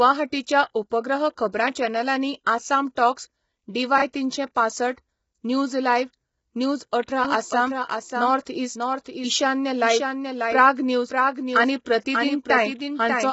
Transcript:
गुवाहाटीच्या उपग्रह खबरां चॅनलांनी आसाम टॉक्स, डीवाय तिनशें पांसठ, न्यूज लायव्ह, न्यूज अठरा आसाम, नॉर्थ इस्ट, ईशान्य लायव्ह, प्राग न्यूज आनी प्रतिदिन टाईम हांचो